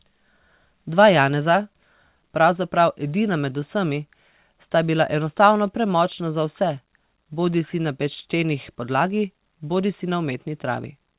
Dva Janeza, pravzaprav edina med vsemi, sta bila enostavno premočna za vse, bodisi na peščenih podlagi, bodisi na umetni travi.